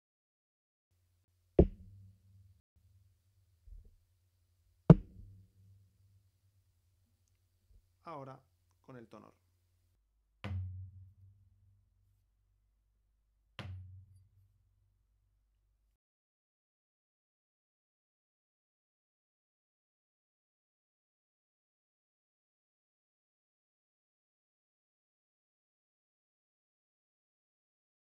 ahora con el tonor.